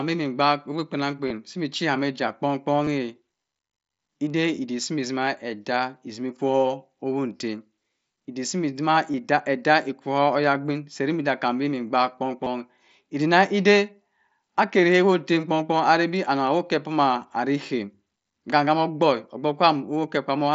mme mgbaak ogbe ikpenang kpen simi ichi eyan eja kpong kpong eh edeh edik simi etima edah ekwo heh ewon ntem idik simi itima idah ekwo oyagbin serimi diakam beh mmbak kpong kpom idik nah ede akari heh ewon ntem kpong kpong arebo anang awukeh pamah arihem gha ahumo ogbor, ogbor kam kam